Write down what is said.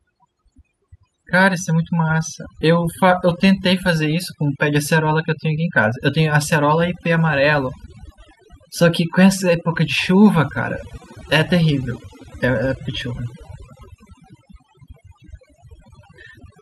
cara, isso é muito massa. Eu, fa... eu tentei fazer isso com o pé de acerola que eu tenho aqui em casa. Eu tenho acerola e pé amarelo. Só que com essa época de chuva, cara, é terrível. É, é época de chuva.